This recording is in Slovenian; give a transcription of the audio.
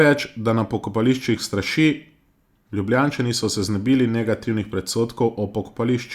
več, da na pokopališčih straši, Ljubljančani so se znebili negativnih predsodkov o pokopališčih.